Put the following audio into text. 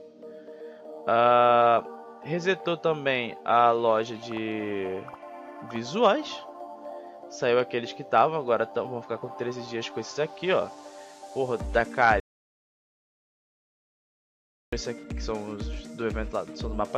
Uh, resetou também a loja de visuais. Saiu aqueles que estavam. Agora tão, vão ficar com 13 dias com esses aqui, ó. Porra, da Karina. esse aqui que são os do evento lá, são do mapa